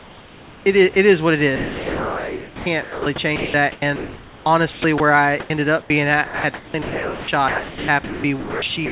it is, it is what it is. You know, I I can't really change that. And honestly, where I ended up being at, I had plenty of open shots. It just happened to be where she